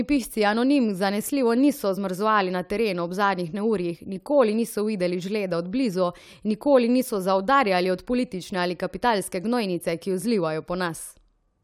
pisci anonimk zanesljivo niso zmrzovali na terenu ob zadnjih neurjih, nikoli niso videli žleda od blizu, nikoli niso zaudarjali od politične ali kapitalske gnojnice, ki jo zlivajo po nas.